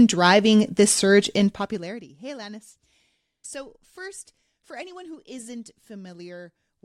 driving this surge in popularity. Hey Alanis. So first, for anyone who isn't familiar